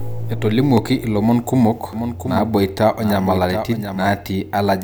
etolimueki ilomon kumuk naboita onyamaliritin natii allergic